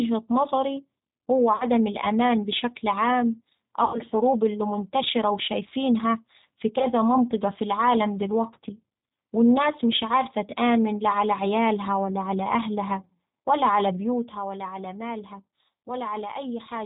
وجهة نظري هوه عدم الأمان بشكل عام أو الحروب اللي منتشرة وشايفينها في كذا منطقة في العالم دلوقتي، والناس مش عارفة تآمن لاعلى عيالها ولا على أهلها ولا على بيوتها ولا على مالها ولا على أي حاجة